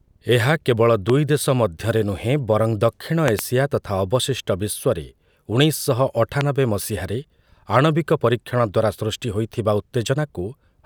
ଏହା କେବଳ ଦୁଇ ଦେଶ ମଧ୍ୟରେ ନୁହେଁ, ବରଂ ଦକ୍ଷିଣ ଏସିଆ ତଥା ଅବଶିଷ୍ଟ ବିଶ୍ୱରେ, ଉଣେଇଶ ଶହ ଅଠାନବେ ମସିହାରେ ଆଣବିକ ପରୀକ୍ଷଣ ଦ୍ୱାରା ସୃଷ୍ଟି ହୋଇଥିବା ଉତ୍ତେଜନାକୁ